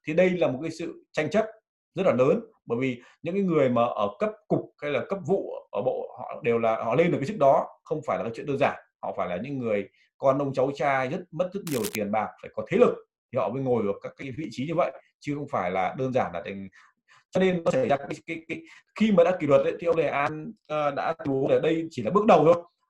thì đây là một cái sự tranh chấp rất là lớn bởi vì những cái người mà ở cấp cục hay là cấp vụ ở bộ họ đều là họ lên được cái chức đó không phải là cái chuyện đơn giản họ phải là những người con ông cháu cha rất mất rất nhiều tiền bạc phải có thế lực thì họ mới ngồi được các cái vị trí như vậy chứ không phải là đơn giản là thành cho nên nó xảy ra cái, cái, cái khi mà đã kỷ luật ấy, thì ông đề an uh, đã chú ở đây chỉ là bước đầu thôi